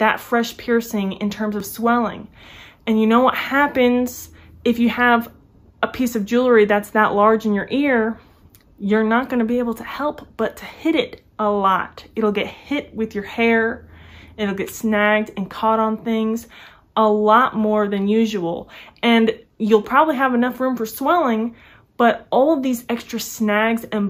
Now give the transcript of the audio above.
that fresh piercing in terms of swelling. And you know what happens if you have a piece of jewelry that's that large in your ear? You're not going to be able to help but to hit it a lot. It'll get hit with your hair. It'll get snagged and caught on things a lot more than usual. And you'll probably have enough room for swelling, but all of these extra snags and